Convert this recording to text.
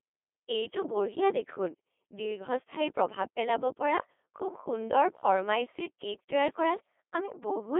এইটো বঢ়িয়া দেখোন! দীৰ্ঘস্থায়ী প্ৰভাৱ পেলাব পৰা খুব সুন্দৰ ফৰ্মাইচীৰ কে'ক তৈয়াৰ কৰাত আমি বহুত